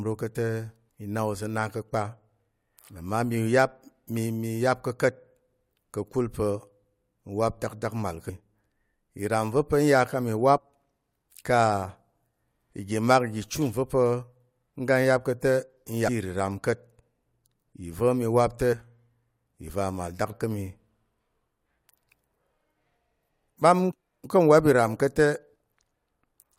oro ko te, mi na oza̱ na ko kpa, ama mi yap ka̱ ka̱t ka̱kul pa̱ nwap dakdak màl ka̱ Iram va̱ pa̱ n ya ka mi wap ka i igi mak igi ichu nva̱ pa̱ ngga n yap ka̱ te n yà irəram ka̱t. Iva̱ mi wap te, iva màl dakdak ka̱ mi. Bam ka̱ ngwap iram ka̱t te